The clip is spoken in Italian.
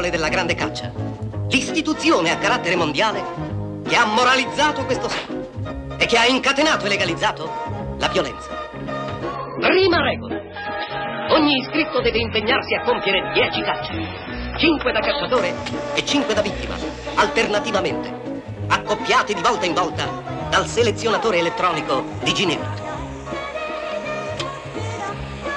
della grande caccia. L'istituzione a carattere mondiale che ha moralizzato questo secolo e che ha incatenato e legalizzato la violenza. Prima regola. Ogni iscritto deve impegnarsi a compiere 10 caccia. 5 da cacciatore e 5 da vittima, alternativamente, accoppiati di volta in volta dal selezionatore elettronico di Ginevra.